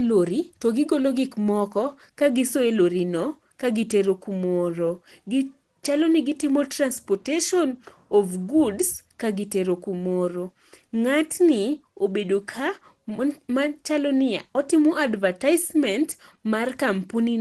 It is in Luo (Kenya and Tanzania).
lori to gigolo gikmomko kagisoyo e lorino kagitero kumoro. Chalo ni gitimo transportation of goods kagitero kumoro. Ng'atni obedo ka machalo niya otimo adertisement mar kampunino